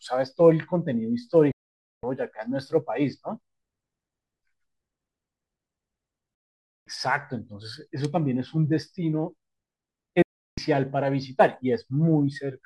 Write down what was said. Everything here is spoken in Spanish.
sabes todo el contenido histórico Boyacá en nuestro país, ¿no? exacto, entonces eso también es un destino especial para visitar y es muy cerca